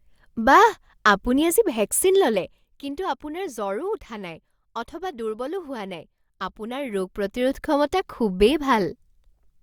বাহ! আপুনি আজি ভেকচিন ল'লে কিন্তু আপোনাৰ জ্বৰো উঠা নাই অথবা দুৰ্বলো হোৱা নাই। আপোনাৰ ৰোগ প্ৰতিৰোধ ক্ষমতা খুবেই ভাল!